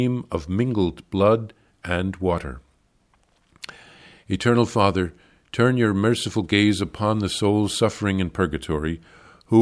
of mingled blood and water. Eternal Father, turn your merciful gaze upon the souls suffering in purgatory, who